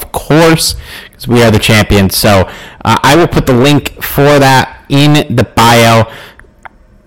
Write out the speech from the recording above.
course, because we are the champions. So uh, I will put the link for that in the bio.